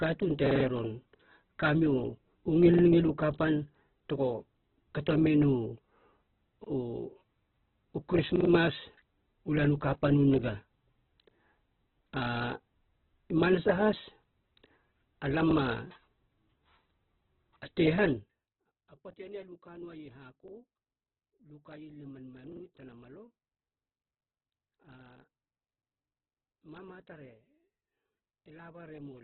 katuun te ron kamei u ngilngil u kapan tego kato menu u- u krismas u lan u kapan u niga. i manasa has alam a tei han, a poata eni alia u ka noaia i haku a lia u kaia i lemanmanu, i tanamalo. mama tar e laba ramoulam